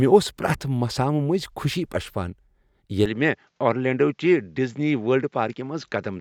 اوس پریٚتھ مسامہٕ مٔنٛزۍ پشپان ییٚلہ مےٚ آرلینٛڈو چہ ڈزنی ورلڈ پارکہ منٛز قدم